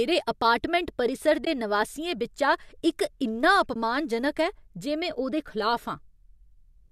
मेरे अपार्टमैंट परिसर दे नवासियें बिच्चा इक इन्ना अपमानजनक ऐ जे में ओह्दे खलाफ आं।